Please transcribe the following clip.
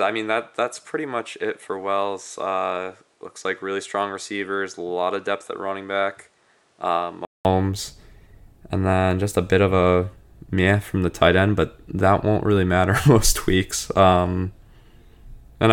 I mean that that's pretty much it for Wells. Uh, looks like really strong receivers, a lot of depth at running back, um, Mahomes, and then just a bit of a meh from the tight end, but that won't really matter most weeks. Um, and I